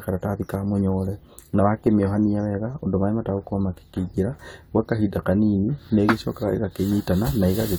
karatathi ma mũnyore. Na wakĩmĩohania wega ũndũ maĩ mategũkorwo makĩongĩra gwa kahinda kanini nĩ ĩgĩcokaga ĩgakĩnyitana na ĩgagĩkũra